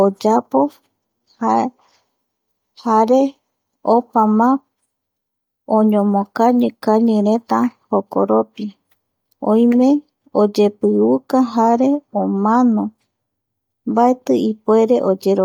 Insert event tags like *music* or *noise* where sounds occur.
oyapo *hesitation* jare opama oñomo kañikañireta jokoropi *hesitation* oime *noise* oyepii uka jare omano mbati ipuere